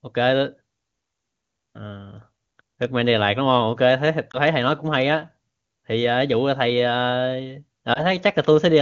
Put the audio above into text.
Ok. đó. À, recommend đi Đà Lạt đúng không? Ok. Thấy, thấy thầy nói cũng hay á. Thì ờ, ví dụ là thầy... Uh, thấy chắc là tôi sẽ đi Đà